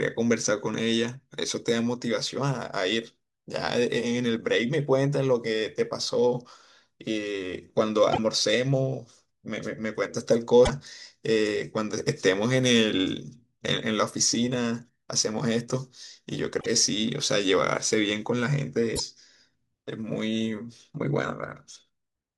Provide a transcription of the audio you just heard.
conversar con ella. Eso te da motivación a, a ir. Ya e- e, en el break me cuentas lo que te pasó. eh, cuando almorcemos, me, me- me cuentas tal cosa. eh, cuando estemos en el, en, en la oficina, hacemos esto. Y yo creo que sí, o sea, llevarse bien con la gente es, es muy, muy bueno.